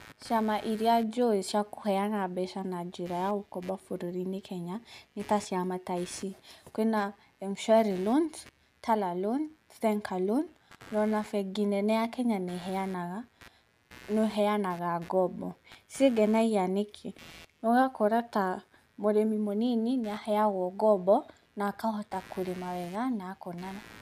Ciama iria njũĩ cia kũheana mbeca na njĩra ya gũkomba bũrũri-inĩ kenya nĩ ta ciama ta ici, Kwĩna Mshwari loans, Tala loans, Zenka loans na ona bengi nene ya Kenya nĩĩheanaga no ĩheanaga ngombo. Cingenagia nĩkĩ? ũgakora ta mũrĩmi mũnini nĩaheagwo ngombo na akahota kũrĩma wega na akona